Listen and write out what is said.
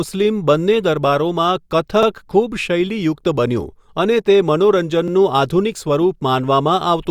મુસ્લિમ બંને દરબારોમાં, કથક ખૂબ શૈલીયુક્ત બન્યું અને તે મનોરંજનનું આધુનિક સ્વરૂપ માનવામાં આવતું